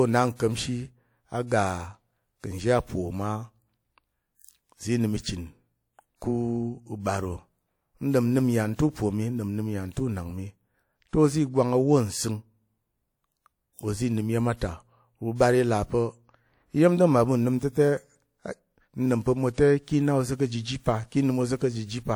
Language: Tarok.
na o na nka̱mshi aga ka̱ nzhi a po wo ma uzi i nəm i chən ku uɓar wo, n ɗom nnəm nyan ta̱ ûpo mi n ɗom nnəm nyan ta̱ ûnang mi ta oza̱ i gwang awo nzəng oza̱ i nəm iya̱m a ta uɓəɓar i là pa̱ iya̱m ta̱ mmaɓu ka̱ nnəm ta̱ te n ɗom pa̱ mwote ki na oza̱ ka̱ jiji pa̱ ki na oza̱ ki nəm oza̱ ka̱ jiji pa.